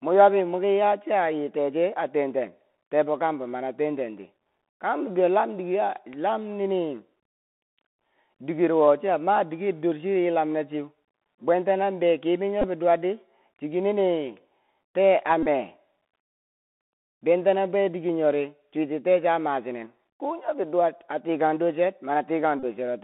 mwi ywabi mwiki ya chiya yi teche a teenten tebbo kanghembo mani a tenten ti. kanghem bibeyo lam diker ya lam nini dikero wo chiya ma diker dor cher yilam na cheu, bwen ta na bee kemer nyo bi duwar di, chiki nini tee a me bwen tano be dike nyori chwiti teche a ma chinen ko nyo bi duwar a tikan dorcher, ma na tikang dor chero